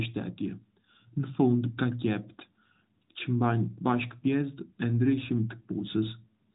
mbështetje. Në fund, ka qepjet, që mbajnë bashk pjesët e ndryshme të këpucës.